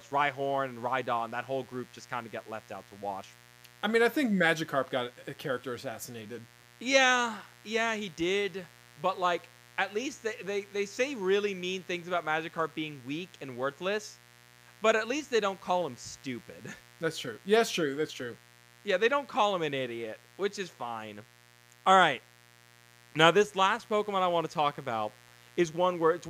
Rhyhorn and Rhydon, that whole group just kind of get left out to wash. I mean, I think Magikarp got a uh, character assassinated. Yeah, yeah, he did. But like, at least they, they, they say really mean things about Magikarp being weak and worthless, but at least they don't call him stupid. That's true. Yeah, true. That's true. Yeah, they don't call him an idiot, which is fine. All right. Now, this last Pokemon I want to talk about is one where it's